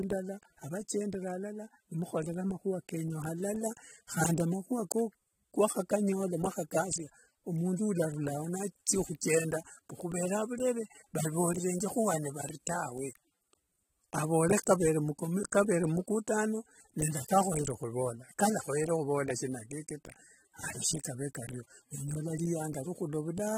ndala avachendera alala nimukhorera makhua kenyu khalala khandi makhua nimukhanyola nimukhakasia omundu yalarula ao nathia khuchenda mbu khuvera avurere varorerenje khuwane vari tawe avore kavere mumukutano nende kakhoere khuvola kayalakhoere khuvola sinakeke areshe kave kario nonyola riyanga nirikhula vulaii